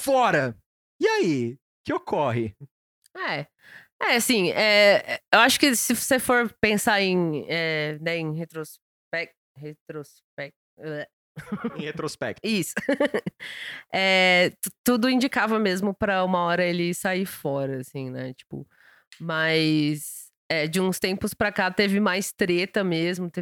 fora! E aí? que ocorre? É. É, assim, é, eu acho que se você for pensar em, é, né, em retrospect, retrospect, em retrospecto. Isso. é, tudo indicava mesmo para uma hora ele sair fora, assim, né? Tipo, mas é, de uns tempos para cá teve mais treta mesmo,